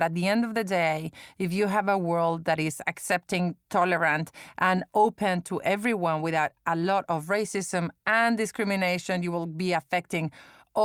at the end of the day, if you have a world that is accepting, tolerant, and open to everyone without a lot of racism and discrimination, you will be affecting